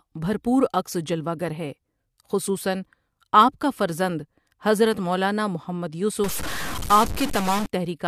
بھرپور عکس جلوہ گر ہے خصوصا آپ کا فرزند حضرت مولانا محمّد یوسف آپ کے تمام تحریکات